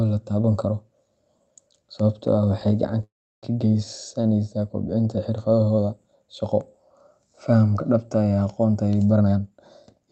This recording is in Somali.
la taaban karo, sababtoo ah waxay gacan ka geysanaysaa kobcinta xirfadahooda shaqo, fahamka dhabta ah ee aqoonta ay baranayaan,